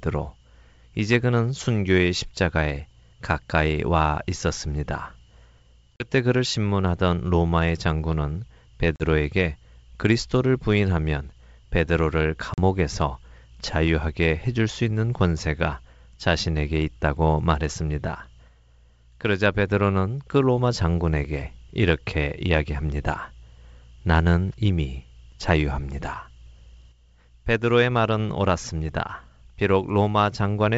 베드로. 이제 그는 순교의 십자가에 가까이 와 있었습니다. 그때 그를 신문하던 로마의 장군은 베드로에게 그리스도를 부인하면 베드로를 감옥에서 자유하게 해줄 수 있는 권세가 자신에게 있다고 말했습니다. 그러자 베드로는 그 로마 장군에게 이렇게 이야기합니다. 나는 이미 자유합니다. 베드로의 말은 옳았습니다. 비록 로마 장관의